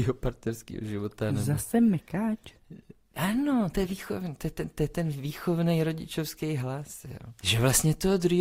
partnerského života. Nebo... Zase mykáč. Ano, to je, výchovný, to je, ten, to je ten výchovný rodičovský hlas. Jo. Že vlastně toho druhého